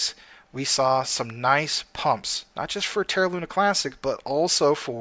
we saw some nice pumps, not just for Terra Luna Classic, but also for